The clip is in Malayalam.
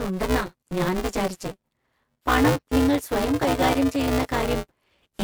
ഉണ്ടെന്നാ ഞാൻ വിചാരിച്ചെ, പണം നിങ്ങൾ സ്വയം കൈകാര്യം ചെയ്യുന്ന കാര്യം